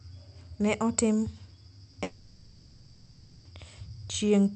ne otim cheing'